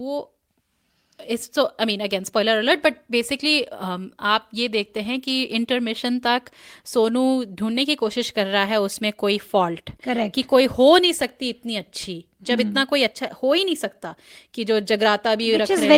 वो इस तो I mean again spoiler alert but basically आप ये देखते हैं कि इंटरमिशन तक सोनू ढूंढने की कोशिश कर रहा है उसमें कोई फॉल्ट कि कोई हो नहीं सकती इतनी अच्छी जब mm-hmm. इतना कोई अच्छा हो ही नहीं सकता कि जो जगराता भी रख वेरी